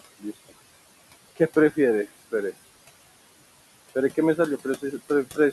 Listo. ¿Qué prefiere? Espere. Pero es que me salió, preciso, pre- preciso